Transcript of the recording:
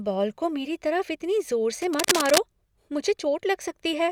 Ball को मेरी तरफ इतनी जोर से मत मारो। मुझे चोट लग सकती है।